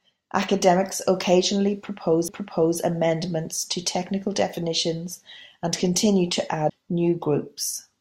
Academics occasionally propose amendments to technical definitions and continue to add new groups.